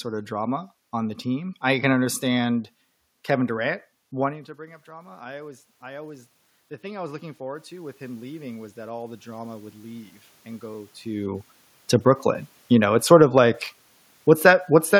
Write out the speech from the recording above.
sort of drama on the team. I can understand Kevin Durant wanting to bring up drama. I always, I always, the thing I was looking forward to with him leaving was that all the drama would leave and go to to Brooklyn. You know, it's sort of like what's that what's that